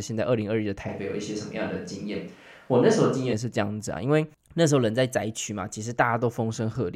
现在二零二一的台北有一些什么样的经验。我那时候经验是这样子啊，因为那时候人在灾区嘛，其实大家都风声鹤